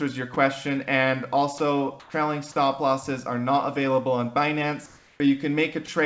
your question. And also, trailing stop losses are not available on Binance, but you can make a trading